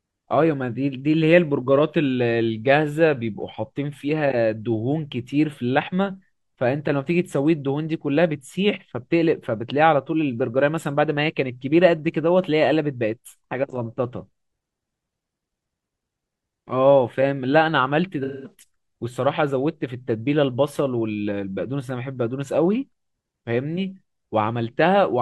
اه يا ما دي دي اللي هي البرجرات ال- الجاهزة بيبقوا حاطين فيها دهون كتير في اللحمة فانت لما تيجي تسوي الدهون دي كلها بتسيح فبتقلب فبتلاقي على طول البرجرية مثلا بعد ما هي كانت كبيرة قد كده دوت تلاقيها قلبت بقت حاجة زنططة اه فاهم لا انا عملت دوت والصراحة زودت في التتبيلة البصل والبقدونس انا بحب بقدونس قوي فاهمني وعملتها